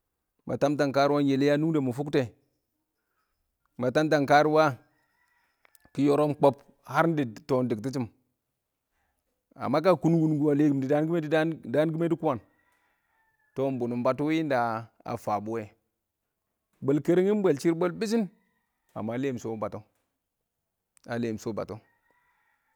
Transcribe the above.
ma tab tab karuwa ɪng yɛlɛ a nʊngdə mɪ fuktɛ, ma tabtab karʊwa kɪ yɔrɔb har dem tɔ ɪng dɪngtɪshɪm ka kʊnkʊn kʊ, a lɛkɪm dɪ daan kimə dɪ kwaan. Tɔ ɪng bʊnʊm batɔ wɪ ɪng da a fabʊ wɛ, bwɛl kɛrɛngɪ ɪng bwɛl shɪr bwɛl bɪshɪn har lem shɔ batɔ, a lem shɔ batɔ,